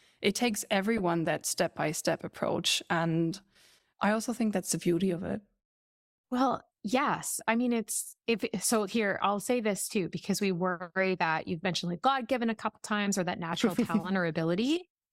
it takes everyone that step by step approach. And I also think that's the beauty of it. Well, Yes. I mean, it's if so here, I'll say this too, because we worry that you've mentioned like God given a couple times or that natural talent or ability.